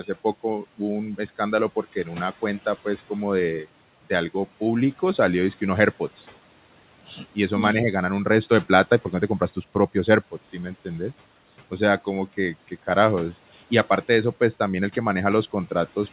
Hace poco hubo un escándalo porque en una cuenta pues como de, algo público salió es que unos AirPods. Y eso maneja ganar ganan un resto de plata y por qué no te compras tus propios AirPods, ¿sí me entendés? O sea, como que, qué carajos. Y aparte de eso, pues también el que maneja los contratos,